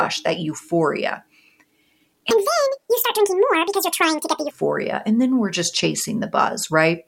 rush, that euphoria. And then you start drinking more because you're trying to get the euphoria. And then we're just chasing the buzz, right?